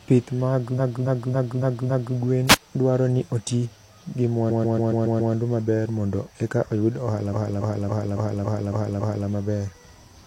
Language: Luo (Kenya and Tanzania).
Pith mag gwen dwaro ni oti gi mwandu maber mondo eka oyud ohala maber.